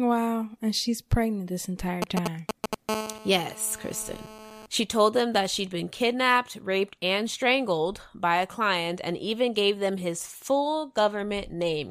Wow. And she's pregnant this entire time. Yes, Kristen. She told them that she'd been kidnapped, raped, and strangled by a client and even gave them his full government name,